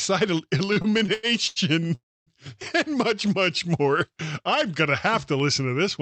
backside illumination, and much, much more. I'm going to have to listen to this